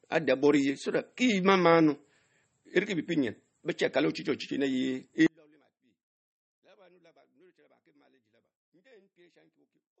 ade aborigt thil ma magna enaipie pre nym, beche Kater te achichie octiichi nyüs ehh. ecudeh emapie, le cabane laba rame. nruen ruch chie hie majie laba, nje mpiel leshain kiewokie